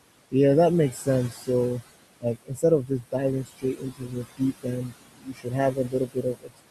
Yeah, that makes sense. So, like, instead of just diving straight into the deep end, you should have a little bit of